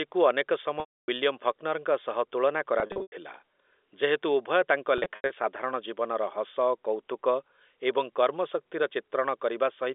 ଅନେକ ସମୟରେ ୱିଲିୟମ୍ ଫକ୍‌ନର୍‌ଙ୍କ ସହ ତୁଳନା କରାଯାଉଥିଲା, ଯେହେତୁ ଉଭୟ ତାଙ୍କ ଲେଖାରେ ସାଧାରଣ ଜୀବନର ହସ, କୌତୁକ ଏବଂ କର୍ମଶକ୍ତିର ଚିତ୍ରଣ କରିବା ସହିତ